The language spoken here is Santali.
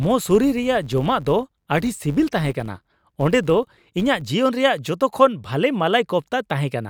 ᱢᱚᱥᱩᱨᱤ ᱨᱮᱭᱟᱜ ᱡᱚᱢᱟᱜ ᱫᱚ ᱟᱹᱰᱤ ᱥᱤᱵᱤᱞ ᱛᱟᱦᱮᱸ ᱠᱟᱱᱟ ᱾ ᱚᱸᱰᱮ ᱫᱚ ᱤᱧᱟᱜ ᱡᱤᱭᱚᱱ ᱨᱮᱭᱟᱜ ᱡᱚᱛᱚ ᱠᱷᱚᱱ ᱵᱷᱟᱜᱮ ᱢᱟᱞᱟᱭ ᱠᱳᱯᱷᱛᱟ ᱛᱟᱦᱮᱸᱠᱟᱱᱟ